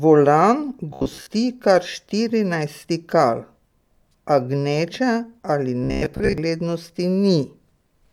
Volan gosti kar štirinajst stikal, a gneče ali nepreglednosti ni.